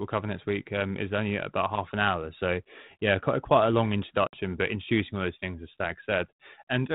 we'll cover next week um, is only about half an hour. So, yeah, quite quite a long introduction, but introducing all those things as Stag said, and